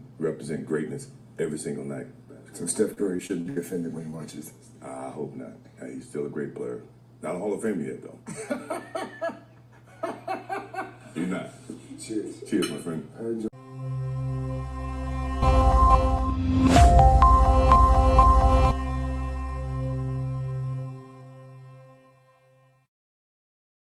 represent greatness every single night. So Steph Curry shouldn't be offended when he watches. I hope not. He's still a great player. Not a Hall of Famer yet, though. You're not. Cheers. Cheers, my friend.